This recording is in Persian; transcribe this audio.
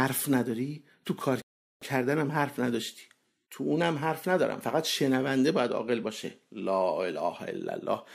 حرف نداری تو کار کردنم حرف نداشتی تو اونم حرف ندارم فقط شنونده باید عاقل باشه لا اله الا الله